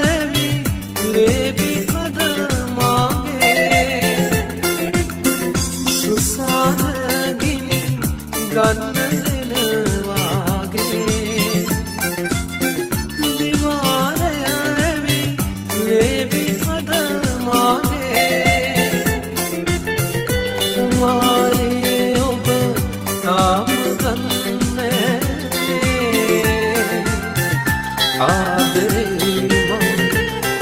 ලේබි හදමාගේ සුසාරගිනි ගන්න ගන්නේ ආදරේ මං